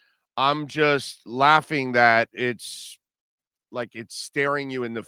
I'm just laughing that it's like it's staring you in the